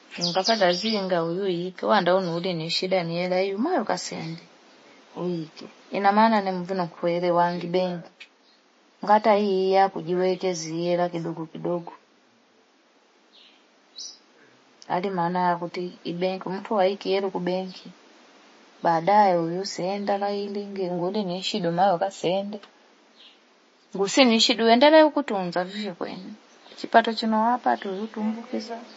Mkakata ziunga uyu hiki. Wandaunu udi nishida njiela yu. Mayo kasende uyu hiki. Inamana na mfino kuwele wangi bengi. Mkata hii ya kujiwegezi yela kidogo kidogo. Adimana hakuti i- bengi. Umutuwa hiki yelu kubengi. Badae uyu senda kailingi. Mguli nishidu, mayo kasende. Gusi nishidu. Ndela yu kutunzafushi kwenye. Chipato chino wapato yutumbu kiza.